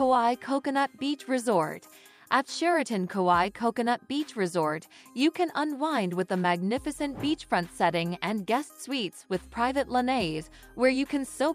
Kauai Coconut Beach Resort. At Sheraton Kauai Coconut Beach Resort, you can unwind with a magnificent beachfront setting and guest suites with private lanais where you can soak